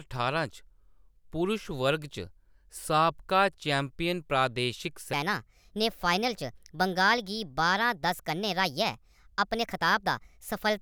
ठारां च, पुरुष वर्ग च, साबका चैम्पियन प्रादेशिक सैना ने फाइनल च बंगाल गी बारां:दस कन्नै र्‌हाइयै अपने खताब दा